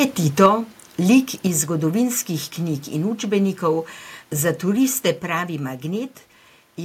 Tito, lik iz zgodovinskih knjig in učbenikov, za turiste pravi magnet,